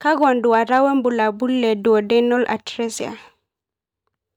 Kakwa nduata wobulabul le Duodenal atresia?